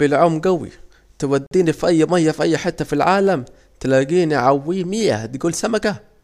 العوم جوي، توديني في اي مياه في اي حتى في العالم، تلاجيني عويم ايه تجول سمكة